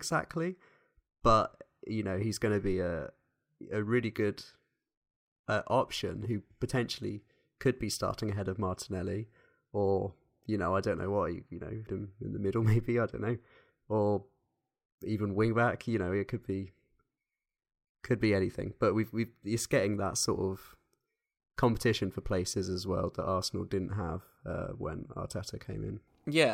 exactly. But, you know, he's going to be a, a really good uh, option who potentially could be starting ahead of Martinelli or, you know, I don't know what, you, know, if him in the middle, maybe, I don't know, or even wing back, you know, it could be could be anything. But we've we've it's getting that sort of competition for places as well that Arsenal didn't have uh, when Arteta came in. Yeah,